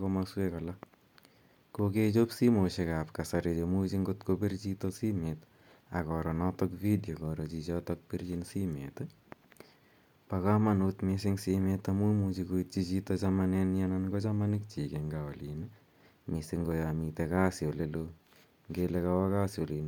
komaswek alak. Kikechop simoshek ap kasari che imuchi ngot kopir chito simet ak koro notok video koro chichotok pirchin simet. Pa kamanut mssing' simet amu imuchi koitchi chito chamanennyi anan ko chamanikchik eng' gaa olin missin' ko ya mitei kasi ole loo. Ngele kawa kasi olin